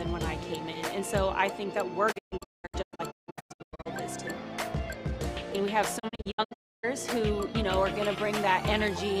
when I came in. And so I think that we're getting better just like the rest of the world is too. And we have so many young players who, you know, are going to bring that energy